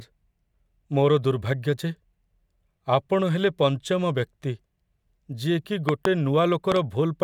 ମୋର ଦୁର୍ଭାଗ୍ୟ ଯେ ଆପଣ ହେଲେ ପଞ୍ଚମ ବ୍ୟକ୍ତି ଯିଏକି ଗୋଟେ ନୂଆ ଲୋକର ଭୁଲ୍